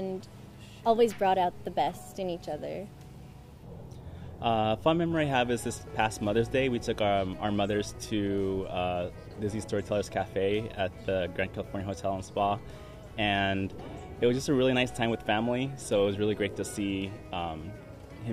always brought out the best in each other. Uh, fun memory I have is this past Mother's Day, we took our, um, our mothers to uh, Disney Storytellers Cafe at the Grand Californian Hotel and Spa, and it was just a really nice time with family. So it was really great to see um, him